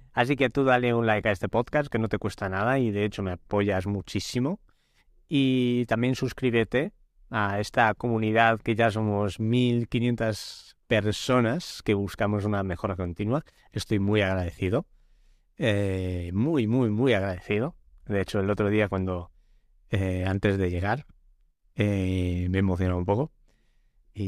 Así que tú dale un like a este podcast, que no te cuesta nada y de hecho me apoyas muchísimo. Y también suscríbete a esta comunidad que ya somos 1500 personas que buscamos una mejora continua. Estoy muy agradecido. Eh, muy, muy, muy agradecido. De hecho, el otro día cuando, eh, antes de llegar, eh, me emocionó un poco. Y